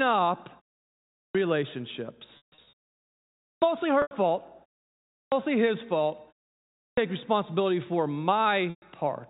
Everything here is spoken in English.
up relationships. It's mostly her fault, it's mostly his fault. take responsibility for my part.